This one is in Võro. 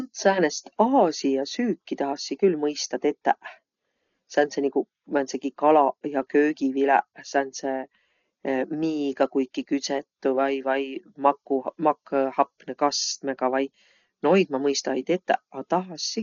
Mõnt säänest aasia süüki tahassiq külq mõistaq tetäq. Sääntseq niguq määntsegiq kalaq ja köögiviläq sääntse miigaq kuikiq küdsedüq vai vai maku- makõhapnõ kastmõgaq vai. Noid ma mõista-i tetäq, a tahassiq